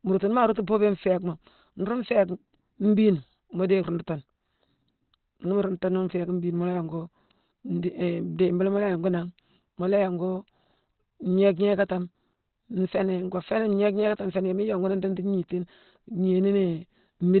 nroogtu. Nii ma roogtu boobiyone nféékhma, nruu nféékhma mbiine mu déye ruundutune. Nii mu ruundutune nuune nféékh mbiine, mu la yongu-ndii-i-idiibile mu la yongu nangh, mu yongu ngnéékh gnéékatame nféé ni ngoo fééni ngnéékh gnéékatame nfééni mu yongu ni indii nruu gniitini-gnii nini mmiidine